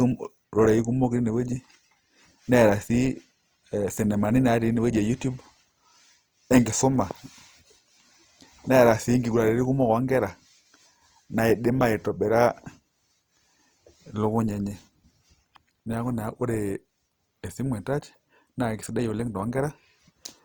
rorei kumok tinewueji Neeta sii sindemani tinewueji w youtubu na enkisuma, neeta sii nkugurani kumok onkera naidim aitobira lukuny enye, neaku na ore esimu entouch na kesida oleng to nkera